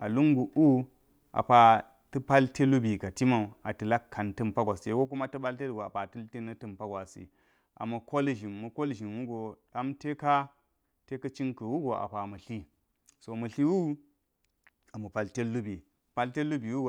aluk nguk wu apa ta̱ pal te lubi ka timawu ate̱ lak kan ta̱mpa gwas te, ko kuma taba li tedgo ata̱ li ted na̱ ta̱moa gwasi ama kol zhin, ma kol zhin wugo da̱m teka teka̱ cin ka̱wu go apa ma̱ tli so ma̱ tliwu a ma̱ pakted lubi ma pal tet lubi wu